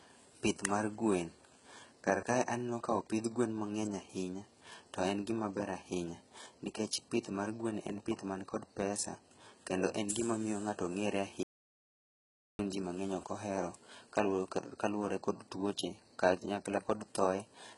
Pith mar gwen, karkae aneno ka opidh gwen mang'eny ahinya , to en gimaber ahinya nikech pith mar gwen en pith man kod pesa kendo en gimamiyo ng'ato ng'ere ahinya gwen jii mang'eny okohero kaluore kod tuoche kanyakla kod thoe,